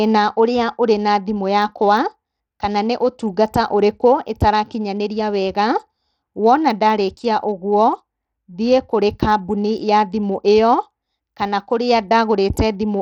thĩna ũrĩa ũrĩ na thimũ yakwa, kana nĩ ũtungata ũrĩkũ ĩtarakinyanĩria wega, wona ndarĩkia ũguo, thiĩ kũrĩ kambuni ĩyo, kana kũrĩa ndagũrĩte thimũ